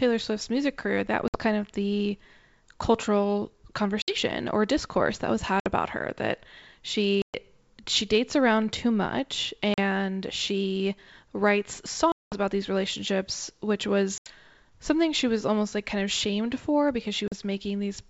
taylor swift's music career that was kind of the cultural conversation or discourse that was had about her that she she dates around too much and she writes songs about these relationships which was something she was almost like kind of shamed for because she was making these